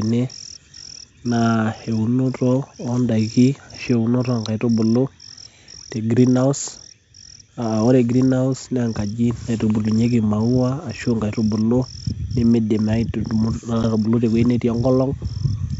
tene, naa eunoto oodaiki, ashu eunoto oonkaitubulu te greenhouse, ore greenhouse naa enkaji o maaua ashu nkaitubulu nemeidim aatubulu tewueji netii enkolong;